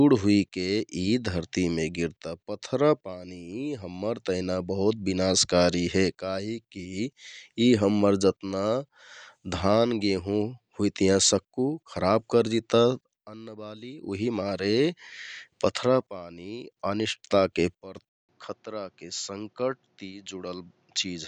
हुइके इ धर्ति मे गिरता । पथरा पानी हम्मर तेहना बहुत बिनाशकारी हे काहिक की ई हम्मर जतना धान, गेहुँ हुइतियाँ सक्कु खराब करजिता अन्नबाली उहि मारे पथरा पानी अनिष्टताके प्रतिक, खतराके संकट ति जुडल चिझ